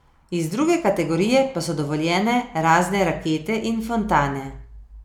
Iz druge kategorije pa so dovoljene razne rakete in fontane.